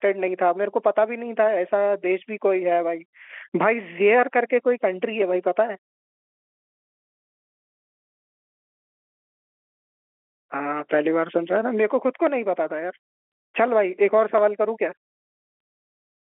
नहीं था मेरे को पता भी नहीं था ऐसा देश भी कोई है भाई भाई जेयर करके कोई कंट्री है भाई पता है हाँ पहली बार सुन रहा है ना मेरे को खुद को नहीं पता था यार चल भाई एक और सवाल करूँ क्या